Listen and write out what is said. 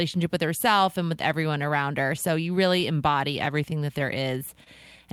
relationship with herself and with everyone around her. So you really embody everything that there is and